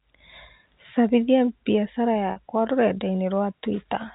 cambĩthĩa bĩacara yakwa rũredaĩnĩ rwa Twitter